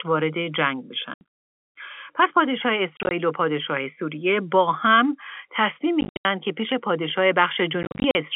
وارد جنگ بشن پس پادشاه اسرائیل و پادشاه سوریه با هم تصمیم میگیرند که پیش پادشاه بخش جنوبی